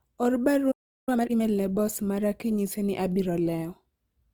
or barua mar emai ne bos mara kinyise ni abiro lewo